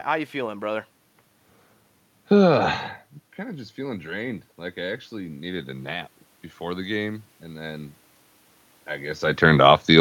how you feeling, brother? kind of just feeling drained. Like I actually needed a nap before the game, and then I guess I turned off the